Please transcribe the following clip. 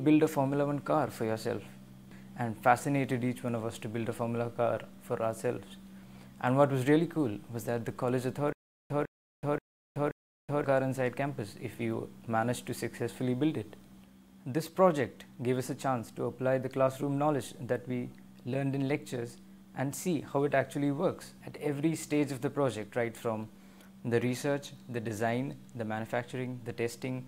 build a Formula One car for yourself? And fascinated each one of us to build a Formula car for ourselves. And what was really cool was that the college authorities car inside campus if we managed to successfully build it. This project gave us a chance to apply the classroom knowledge that we learned in lectures and see how it actually works at every stage of the project, right from the research, the design, the manufacturing, the testing,